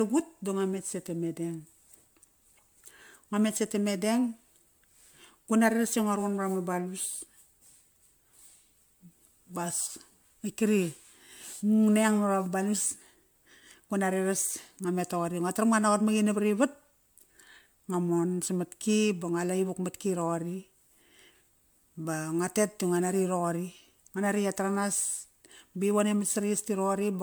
lugut di ngo met sete Madang, ngo met sete Madang, gu nareras ive ngua ruqun marama balus bas ngitkri ngung neng namarama balus. Gu nareras ngo met toqori. Ngo taram ngonoqot maqi navarivat. Ngo mon samatki ba ngo la ivuk matki i roqori, ba ngo tel di ngonari roqori, ngo nari ya taranas bivone mat saraias di roqori ba